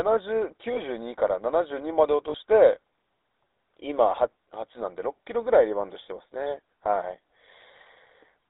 70、92から72まで落として、今8、8なんで6キロぐらいリバウンドしてますね。はい。